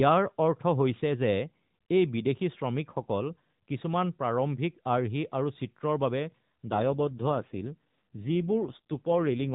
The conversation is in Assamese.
ইয়াৰ অৰ্থ হৈছে যে এই বিদেশী শ্ৰমিকসকল কিছুমান প্ৰাৰম্ভিক আৰ্হি আৰু চিত্ৰৰ বাবে দায়বদ্ধ আছিল যিবোৰ স্তূপৰ ৰেলিঙত